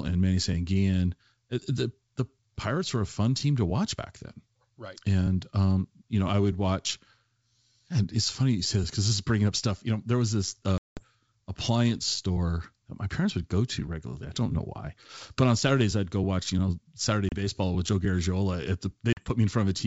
and Manny Sanguillén the the Pirates were a fun team to watch back then right and um you know, I would watch. And it's funny you say this because this is bringing up stuff. You know, there was this uh, appliance store that my parents would go to regularly. I don't know why, but on Saturdays I'd go watch you know Saturday baseball with Joe Garagiola. At the, they'd put me in front of a